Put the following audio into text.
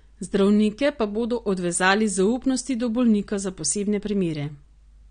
Zdravnike pa bodo odvezali zaupnosti do bolnika za posebne primere.